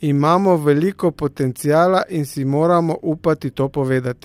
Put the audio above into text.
Imamo veliko potenciala in si moramo upati to povedati!